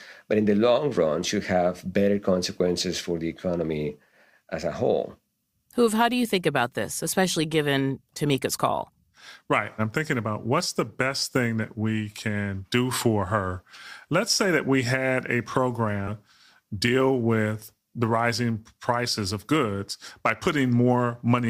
but in the long run should have better consequences for the economy as a whole. Hoove, how do you think about this, especially given Tamika's call? Right. I'm thinking about what's the best thing that we can do for her. Let's say that we had a program deal with the rising prices of goods by putting more money